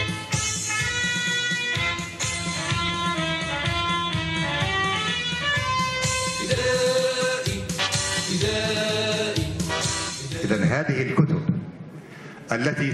إذا هذه الكتب التي